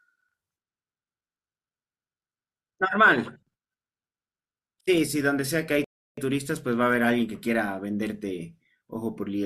Normal. Sí, sí, donde sea que hay turistas, pues va a haber alguien que quiera venderte ojo por